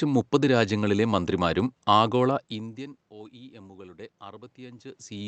മുപ്പത് രാജ്യങ്ങളിലെ മന്ത്രിമാരും ആഗോള, ഇന്ത്യൻ ഒഇഎമ്മുകളുടെ അറുപത്തിയഞ്ച് സിഇഒമാരും